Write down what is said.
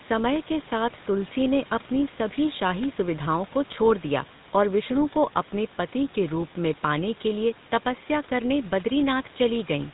समय के साथ तुलसी ने अपनी सभी शाही सुविधाओं को छोड़ दिया और विष्णु को अपने पति के रूप में पाने के लिए तपस्या करने बद्रीनाथ चली गईं।